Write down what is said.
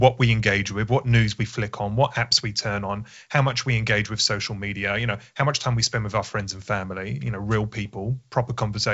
what we engage with, what news we flick on, what apps we turn on, how much we engage with social media, you know, how much time we spend with our friends and family, you know, real people, proper conversations.